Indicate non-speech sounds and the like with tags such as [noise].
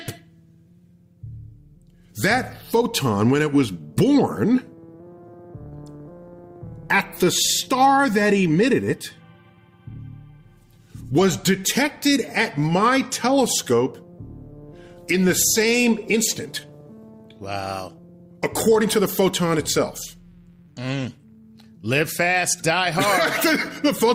that photon, when it was born, at the star that emitted it, was detected at my telescope in the same instant. Wow. According to the photon itself. Mm. Live fast, die hard. the, [laughs] the, photon